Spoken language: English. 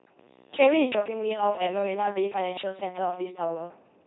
Keri IS dropping Me off At Marina Bay Financial Centre Office Tower